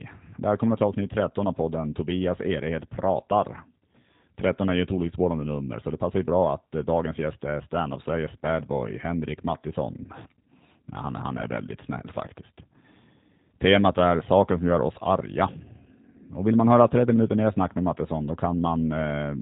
Välkomna till avsnitt 13 av podden Tobias Erehed pratar. 13 är ju ett olycksbådande nummer, så det passar ju bra att eh, dagens gäst är standup Sveriges badboy Henrik Mattisson. Ja, han, han är väldigt snäll faktiskt. Temat är saken som gör oss arga. Och vill man höra 30 minuter mer snack med Mattisson, då kan man eh,